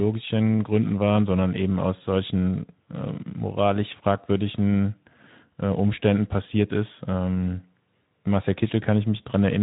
ökologischen Gründen waren, sondern eben aus solchen äh, moralisch fragwürdigen äh, Umständen passiert ist. Ähm, Marcel Kittel kann ich mich dran erinnern,